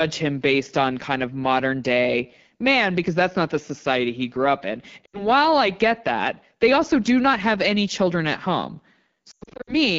judge him based on kind of modern day man because that's not the society he grew up in. while I get that, they also do not have any children at home. So for me,